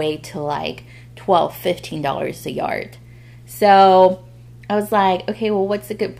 way to like twelve, fifteen dollars a yard. So I was like, okay, well, what's a good